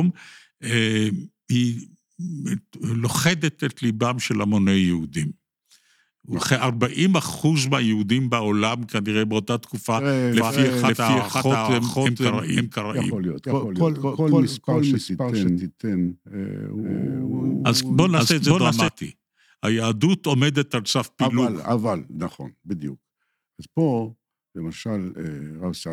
אה, היא לוכדת את ליבם של המוני יהודים. 40 אחוז מהיהודים בעולם, כנראה באותה תקופה, אה, לפי אחת ההערכות, הם, הם קראים. יכול להיות. כל, כל, כל מספר שתיתן, אה, הוא... אז בואו נעשה את זה דרמטי. היהדות עומדת על סף פילוג. אבל, אבל, נכון, בדיוק. אז פה, למשל, אה, רב סעדיה